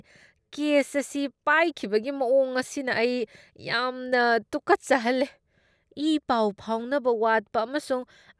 Case ꯑꯁꯤ ꯄꯥꯏꯈꯤꯕꯒꯤ ꯃꯑꯣꯡ ꯑꯁꯤꯅ ꯑꯩ ꯌꯥꯝꯅ ꯇꯨꯀꯠꯆꯍꯜꯂꯦ꯫ ꯏꯄꯥꯎ ꯐꯥꯎꯅꯕ ꯋꯥꯠꯄ ꯑꯃꯁꯨꯡ